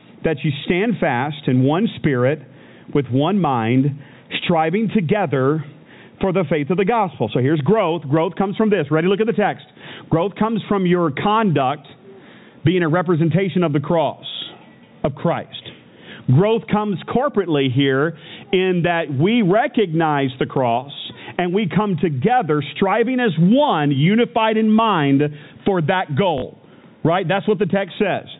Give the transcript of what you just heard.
that you stand fast in one spirit with one mind, striving together for the faith of the gospel. So here's growth. Growth comes from this. Ready? Look at the text. Growth comes from your conduct being a representation of the cross of Christ. Growth comes corporately here in that we recognize the cross and we come together striving as one, unified in mind for that goal, right? That's what the text says.